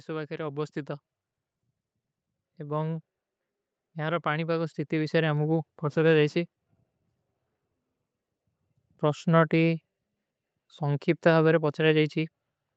ରେସୋବାଗ କେ ଅବଵସ୍ତିତା। ଏବଂଗ ଯହାରା ପାଣୀ ପାଡା ସ୍ଥିତ୍ତି ଵିଶାରେ ଆମୁଗୂ ପଢସାଦେ ଜାଈଶୀ ପ୍ରଶ୍ନା ତୀ ସଂଖୀପ୍ତା ଭାଵେରେ ପଢସାଦେ ଜାଈଶୀ